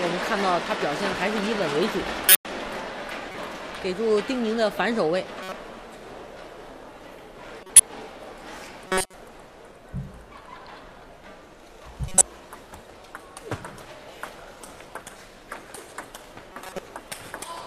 们看到她表现还是以稳为主，给住丁宁的反手位。